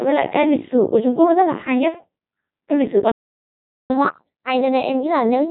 với lại cái lịch sử của Trung Quốc nó rất là hay á cái lịch sử văn hóa hay cho nên em nghĩ là nếu